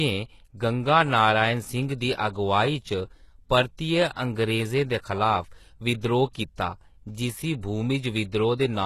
गंगा नारायण सिंह दी अगुआई च परतियै अंग्रेजें दे खलाफ विद्रोह् कीता जिस्सी भूमिज विद्रोह दे